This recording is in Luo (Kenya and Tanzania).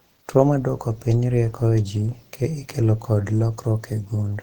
Tuo maduoko piny rieko e jii ikelo kod lokruok e gund